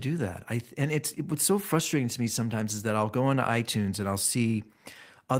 do that. I, and it's, it, what's so frustrating to me sometimes is that I'll go into iTunes and I'll see